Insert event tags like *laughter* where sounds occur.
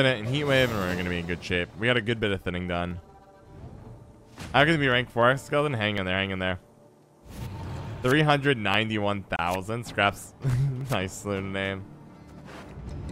Covenant and Heatwave and we're gonna be in good shape. We got a good bit of thinning done. I'm gonna be rank four? Skeleton, hang in there, hang in there. 391,000 scraps. *laughs* nice little name.